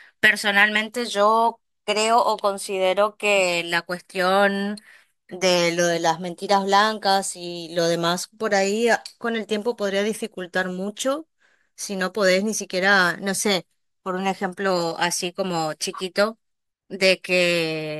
Personalmente, yo creo o considero que la cuestión de lo de las mentiras blancas y lo demás por ahí a- con el tiempo podría dificultar mucho si no podés ni siquiera, no sé, por un ejemplo así como chiquito, de que,